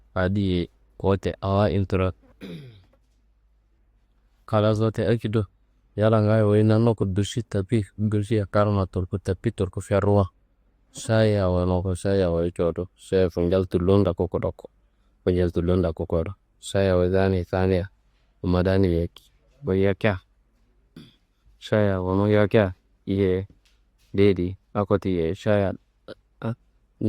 a diyei, wote awo intero halas wote akedo yalla ngayo wuyi nannoko gusi tapi kurcea karka tulku tapi tulku ferrowo sayiye awonoko sayi awoyo codu, šayi kunjal tullon ndoku kudo ko. Kunjal tullo ndoku kowodo, sayia wu dani tawunia, wumma tania yaki, wuyi yakia, šayia awonu yakia yeyi ndeyedi ako ti yeyi šayia an